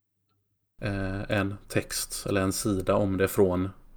eh, en text eller en sida om det från,